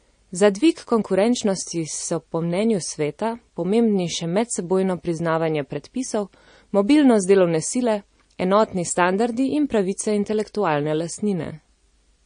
Za dvig konkurenčnosti so po mnenju sveta pomembni še medsebojno priznavanje predpisov, mobilnost delovne sile, enotni standardi in pravice intelektualne lastnine.